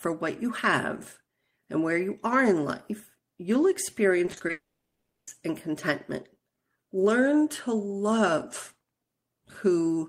for what you have and where you are in life, you'll experience greater and contentment. Learn to love who